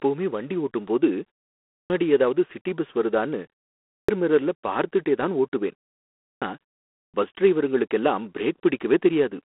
எப்பவுமே வண்டி ஓட்டும் போது பின்னாடி ஏதாவது சிட்டி பஸ் வருதான்னு ரியர் மிர்ரர்ல பார்த்துட்டே தான் ஓட்டுவேன். பஸ் டிரைவருங்களுக்கு எல்லாம் பிரேக் பிடிக்கவே தெரியாது